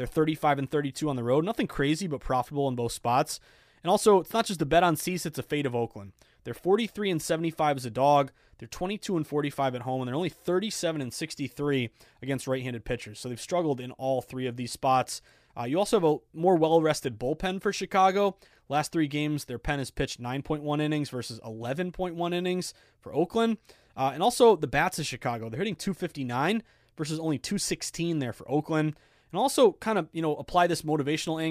They're 35 and 32 on the road. Nothing crazy, but profitable in both spots. And also, it's not just a bet on Cease, it's a fade of Oakland. They're 43 and 75 as a dog. They're 22 and 45 at home, and they're only 37 and 63 against right-handed pitchers. So they've struggled in all three of these spots. Uh, you also have a more well-rested bullpen for Chicago. Last three games, their pen has pitched 9.1 innings versus 11.1 innings for Oakland, uh, and also the bats of Chicago. They're hitting 259 versus only 216 there for Oakland and also kind of, you know, apply this motivational